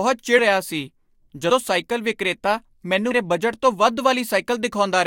ਬਹੁਤ ਚਿੜ੍ਹ ਰਿਹਾ ਸੀ ਜਦੋਂ ਸਾਈਕਲ ਵਿਕਰੇਤਾ ਮੈਨੂੰ ਮੇਰੇ ਬਜਟ ਤੋਂ ਵੱਧ ਵਾਲੀ ਸਾਈਕਲ ਦਿਖਾਉਂਦਾ